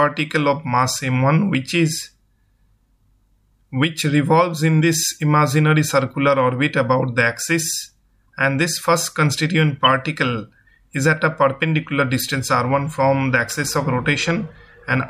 particle of mass m1 which is which revolves in this imaginary circular orbit about the axis and this first constituent particle is at a perpendicular distance r1 from the axis of rotation and